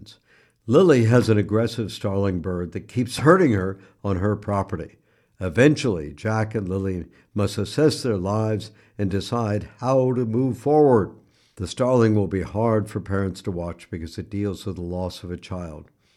Lily has an aggressive starling bird that keeps hurting her on her property. Eventually, Jack and Lily must assess their lives and decide how to move forward. The starling will be hard for parents to watch because it deals with the loss of a child.